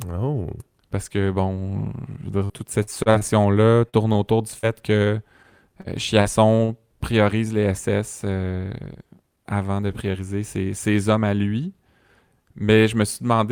Oh. Parce que, bon, toute cette situation-là tourne autour du fait que euh, Chiasson priorise les SS euh, avant de prioriser ses, hommes à lui. Mais je me suis demandé